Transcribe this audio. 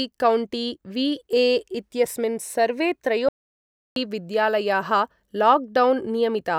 County, VA. इत्यस्मिन् सर्वे त्रयोविंशतिः विद्यालयाः लाक्डौन् नियमिताः।